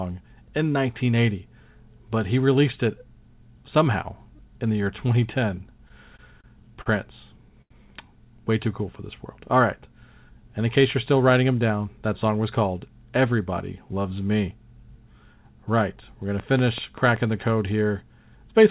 in 1980, but he released it somehow in the year 2010. Prince. Way too cool for this world. All right. And in case you're still writing them down, that song was called Everybody Loves Me. Right. We're going to finish cracking the code here. It's basically